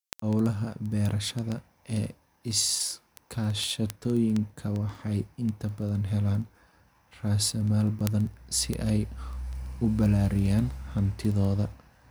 Hawlaha beerashada ee iskaashatooyinka waxay inta badan helaan raasamaal badan si ay u balaariyaan hantidooda.